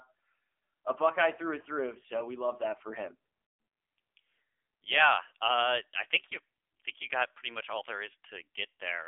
a Buckeye through and through, so we love that for him. Yeah, uh, I think you think you got pretty much all there is to get there.